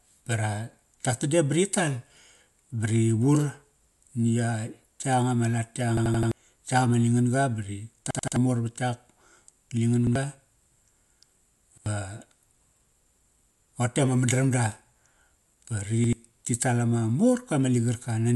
ba ra tatade ba ri tal ba rivur ni ya, yanga ma lat yanga. Yaak ama lingan ga ba ri tal mamor vat yak, liingan ga ba rote ama mandaram da. Ba rit, ti tal ama morka ma ligarka